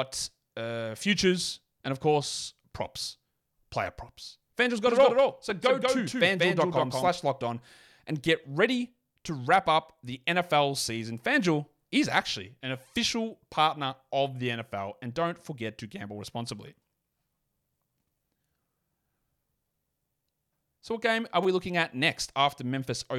got uh, futures, and of course, props, player props. FanDuel's got it all. So go to fanduel.com slash locked on and get ready to wrap up the NFL season. FanDuel is actually an official partner of the NFL, and don't forget to gamble responsibly. So, what game are we looking at next after Memphis